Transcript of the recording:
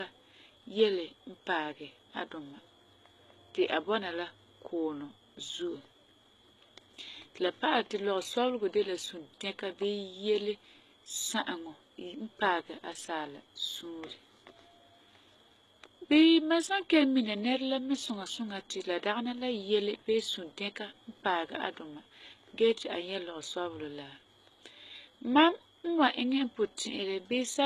yele n paagɛ a duma ti a bɔna la kuunɔ zuo. Ti la pa'alɛ ti lɔgesɔbelɔ de la sudɛka bii yele sa'aŋɔ n paagɛ asaala suure. Bii mam san kelum mina nɛra la mɛ suŋa suŋa ti la dagena la yele bii sudɛka n paɛ a duma gee ti a yɛ lɔgesɔbelɔ la, mam n wan iŋɛ n puti'irɛ bii sɛla